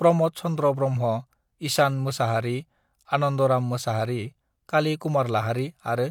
प्रमोद चन्द्र ब्रह्मा ईसान मोसाहारी आनन्दराम मोसाहारी काली कुमार लाहारी आरो